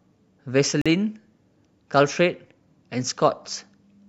Vaselin Caltrate and Scott's